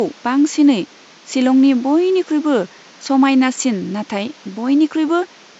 बांसिनै शिलंनि बयनिख्रुइबो समायनासिन नाथाय बयनिख्रुइबो